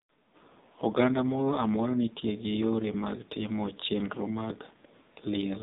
Oganda moro amora nitie gi yore mag timo chenro mag liel.